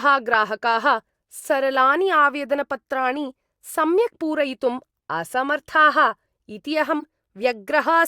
ग्राहकाः सरलानि आवेदनपत्राणि सम्यक् पूरयितुम् असमर्थाः इति अहं व्यग्रः